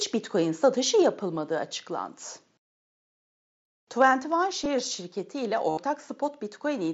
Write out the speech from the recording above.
Bitcoin satışı yapılmadığı açıklandı. 21 Shares şirketi ile ortak spot Bitcoin